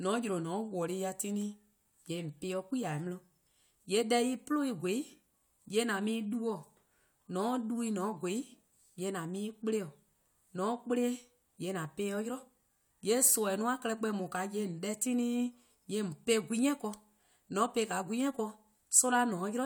:mor 'yle :on worlor:-ih dih klehkpeh, :yee' :on po-ih 'de 'plea: 'di, :yee' deh en 'plun-a en :gweh-a 'i, :yee' :an mu-eh :du, :mor :on 'du-ih :on :gweh 'i, :yee' :an mu-eh 'kple:, :mor 'on 'kple-eh :yee :an po-eh 'de 'yli, :yee' nimi-a klehkpeh :on no-a deh :yee' :on po-eh gwehn-ni ken. :mor :on po-ih gwehn-ni ken, soma' :ne-a 'yli